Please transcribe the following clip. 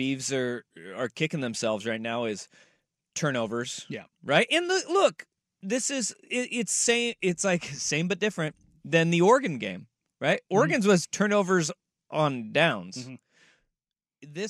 Beavs are are kicking themselves right now is turnovers. Yeah, right. And the, look, this is it, it's same. It's like same but different than the Oregon game, right? Mm-hmm. Oregon's was turnovers on downs. Mm-hmm. This